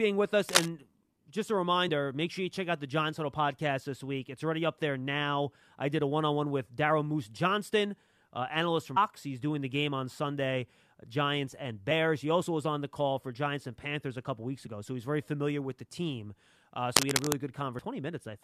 being with us. And just a reminder make sure you check out the John Soto podcast this week. It's already up there now. I did a one on one with Daryl Moose Johnston, uh, analyst from Fox. He's doing the game on Sunday, uh, Giants and Bears. He also was on the call for Giants and Panthers a couple weeks ago, so he's very familiar with the team. Uh, so we had a really good conversation, 20 minutes, I